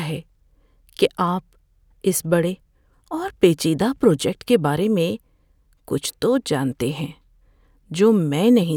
ہے کہ آپ اس بڑے اور پیچیدہ پروجیکٹ کے بارے میں کچھ تو جانتے ہیں جو میں نہیں